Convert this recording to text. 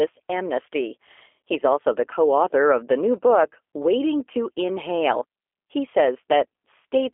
Amnesty. He's also the co author of the new book, Waiting to Inhale he says that states